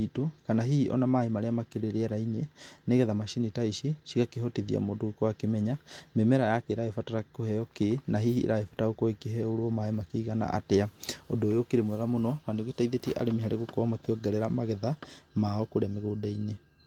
itũ, kana hihi ona maaĩ marĩa makĩrĩ rĩera-inĩ, nĩgetha macini ta ici cigakĩhotithia mũndũ gũkoo akĩmenya, mĩmera yake ĩragĩbatara kũheo kĩĩ na hihi ĩragĩbatara gũkĩherwo maaĩ makĩigana atĩa, ũndũ ũyu ũkĩrĩ mwega mũno na nĩũgĩteithetie arĩmi harĩ gũkorwo makĩongerera magetha mao kũrĩa mĩgũnda-inĩ.